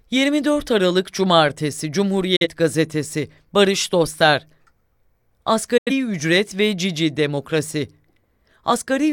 24 Aralık Cumartesi Cumhuriyet Gazetesi Barış Dostlar Asgari ücret ve cici demokrasi Asgari